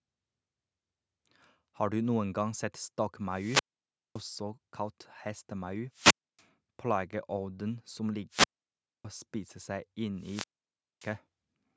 Har du noen gang sett stokkmaur, også kalt hestemaur, plageånden som liker spise seg inn